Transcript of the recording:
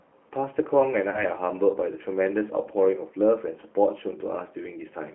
Pastor Kong and are humbled by the tremendous outpouring of love and support shown to us during this time